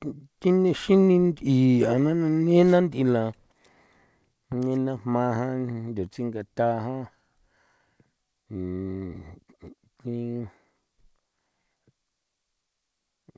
thi nixi ni nthi'i a na na nena nt'ila nena jma jan ndutsinga ta jan